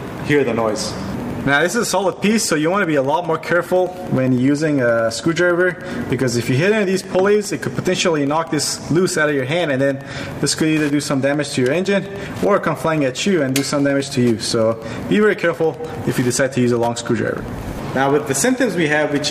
hear the noise. Now this is a solid piece so you want to be a lot more careful when using a screwdriver because if you hit any of these pulleys it could potentially knock this loose out of your hand and then this could either do some damage to your engine or come flying at you and do some damage to you so be very careful if you decide to use a long screwdriver. Now with the symptoms we have, which